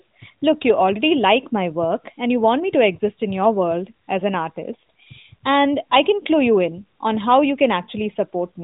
Look, you already like my work and you want me to exist in your world as an artist. And I can clue you in on how you can actually support